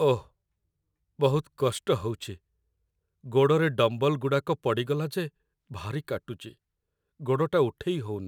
ଓଃ! ବହୁତ କଷ୍ଟ ହଉଚି । ଗୋଡ଼ରେ ଡମ୍ବଲଗୁଡ଼ାକ ପଡ଼ିଗଲା ଯେ ଭାରି କାଟୁଚି । ଗୋଡ଼ଟା ଉଠେଇ ହଉନି